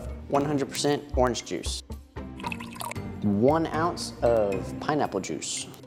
100% orange juice. One ounce of pineapple juice.